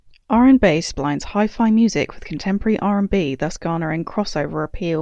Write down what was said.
RnBass blends hyphy music with contemporary R and B, thus garnering crossover appeal.